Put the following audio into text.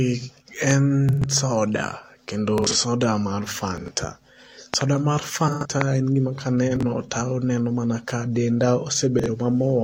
en soda kendo soda mar fanta. Soda mar fanta en gima kaneno to aneno mana ka denda osebedo mamor,